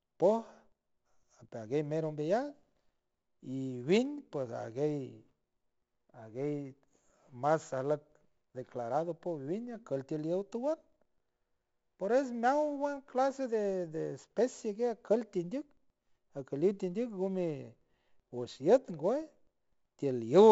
pooh pague mero ombeayeats y vin pues aguey, aguey masalap declarado por viña cualquier lew tawan por eso nawalt clase de especie cotie ndk cotiu ndk alaqui ndk, gome woshied guey teal liu kuiulu